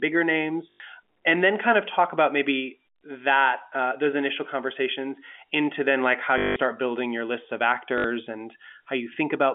bigger names and then kind of talk about maybe that uh, those initial conversations into then like how start building your lists of actors and how you think about